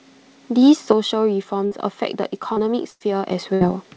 these social reforms affect the economic sphere as well